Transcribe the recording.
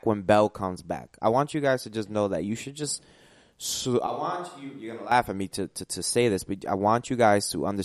when Bell comes back. I want you guys to just know that you should just. So I want you. You're gonna laugh at me to, to, to say this, but I want you guys to